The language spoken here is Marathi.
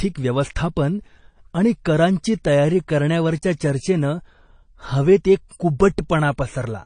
व्यवस्थापन आणि करांची तयारी करण्यावरच्या चर्चेनं हवेत एक कुबटपणा पसरला.